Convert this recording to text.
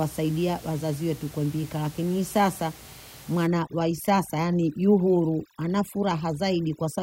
akawasaidia wazazi wetu ukwembika lakini sasa mwana wa isasa yu huru ana furaha zaidi kwa